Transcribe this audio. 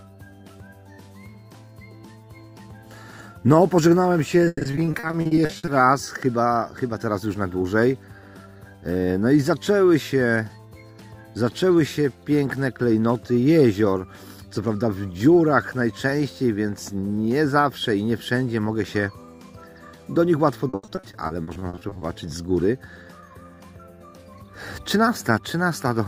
No, pożegnałem się ze zwinkami jeszcze raz, chyba, chyba teraz już na dłużej. E, no i zaczęły się zaczęły się piękne klejnoty jezior. Co prawda w dziurach najczęściej, więc nie zawsze i nie wszędzie mogę się do nich łatwo dostać, ale można zawsze popatrzeć z góry. 13, 13